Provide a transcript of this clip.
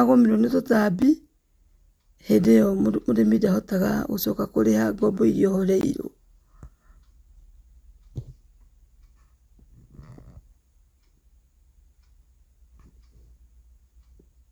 hĩndĩ ũyũ mũrĩmi ndahotaga kũrĩha ngombo iria woereire.